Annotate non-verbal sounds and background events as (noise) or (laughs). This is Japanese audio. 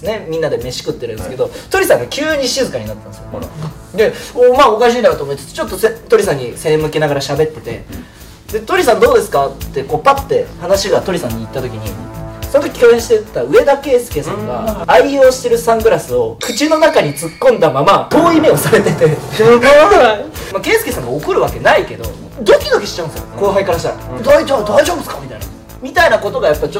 ねみんなで飯食ってるんですけど、はい、鳥さんが急に静かになったんですよでおまあおかしいなと思いつつちょっと鳥さんに背向けながら喋ってて「で鳥さんどうですか?」ってこうパッて話が鳥さんに行った時にその時共演してた上田圭介さんが愛用してるサングラスを口の中に突っ込んだまま遠い目をされててすごい (laughs) 圭介さんが怒るわけないけどドキドキしちゃうんですよ、後輩からしたら、うん、大丈夫大丈夫ですかみたいなみたいなことがやっぱちょ